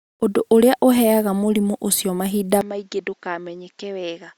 Ũndũ ũrĩa ũrehaga mũrimũ ũcio mahinda maingĩ ndũmenyekaga wega.